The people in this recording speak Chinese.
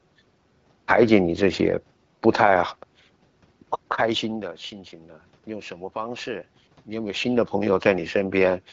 排解你这些不太好开心的心情呢？你用什么方式？你有没有新的朋友在你身边